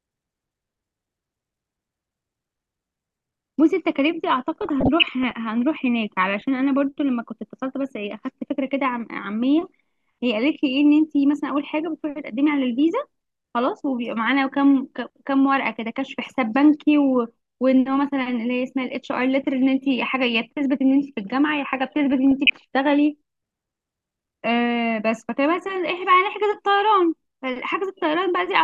بصي التكاليف دي اعتقد هنروح هنروح هناك علشان انا برضو لما كنت اتصلت بس ايه اخدت فكره كده عم عاميه هي قالت لي ايه ان انت مثلا اول حاجه بتروحي تقدمي على الفيزا خلاص وبيبقى معانا كم ك- كم ورقه كده كشف حساب بنكي و... وان هو مثلا اللي هي اسمها الاتش ار ليتر ان انت حاجه يا بتثبت ان انت في الجامعه يا حاجه بتثبت ان انت بتشتغلي آه بس فكان مثلا احنا بقى نحجز الطيران فحجز الطيران بقى دي